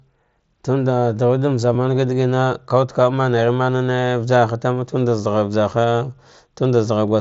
tunda ɗaghewucle ɗa zamam ɗa ɗigina kauwa ka mammaren vajurha tama, tunɗa zaɗaghar vajurha, tunda zaɗagha